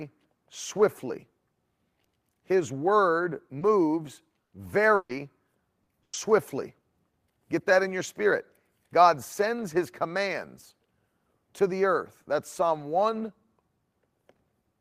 swiftly. His word moves very swiftly. Get that in your spirit. God sends his commands to the earth. That's Psalm 147,